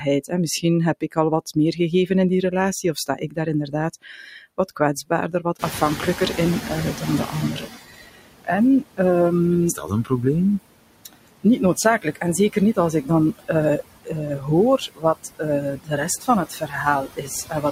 Hè. Misschien heb ik al wat meer gegeven in die relatie of sta ik daar inderdaad wat kwetsbaarder, wat afhankelijker in eh, dan de anderen. Ehm, en, is dat een probleem? Niet noodzakelijk en zeker niet als ik dan eh, eh, hoor wat eh, de rest van het verhaal is en wat